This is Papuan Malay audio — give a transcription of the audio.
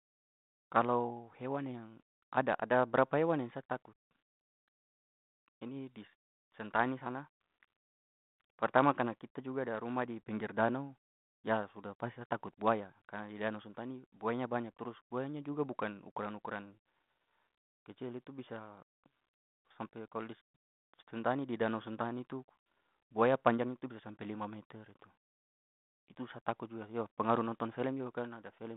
Kalau hewan yang- ada- ada berapa hewan yang saya takut. Ini di sentani sana, pertama karena kita juga ada rumah di pinggir danau ya sudah pasti sa takut buaya, karena di danau sentani buayanya banyak. Trus buayanya juga bukan ukuran-ukuran kecil, itu bisa sampai- kalau di sentani- di danau sentani itu buaya panjang itu bisa sampai lima meter itu. Itu sa takut juga. Yo, pengaruh nonton film juga, kan ada film